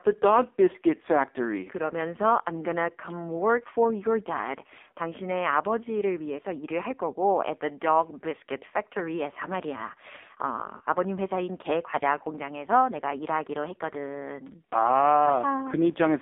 the dog biscuit factory. 그러면서 I'm gonna come work for your dad. 당신의 아버지를 위해서 일을 할 거고 at the dog biscuit factory에서 말이야. 어, 아버님 회사인 개 과자 공장에서 내가 일하기로 했거든. 아, 그네 입장에서